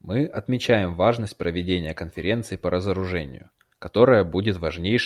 Мы отмечаем важность проведения конференции по разоружению, которая будет важнейшим